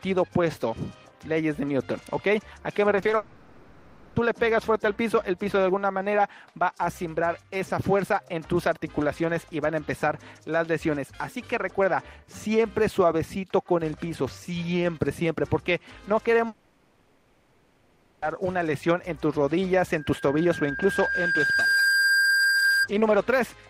sentido opuesto leyes de Newton, ¿ok? ¿A qué me refiero tú le pegas fuerte al piso, el piso de alguna manera va a simbrar esa fuerza en tus articulaciones y van a empezar las lesiones. Así que recuerda, siempre suavecito con el piso, siempre, siempre, porque no queremos generar una lesión en tus rodillas, en tus tobillos o incluso en tu espalda. Y número 3,